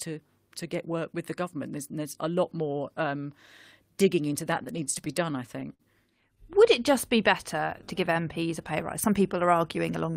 to to get work with the government. There's, there's a lot more um, digging into that that needs to be done. I think would it just be better to give MPs a pay rise? Some people are arguing along